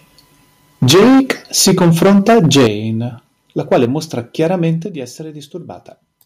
Jake si confronta Jane, la quale mostra chiaramente di essere disturbata.